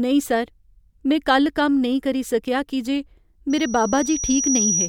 नेईं सर, में कल्ल कम्म नेईं करी सकेआ की जे मेरे बाबा जी ठीक नेईं हे।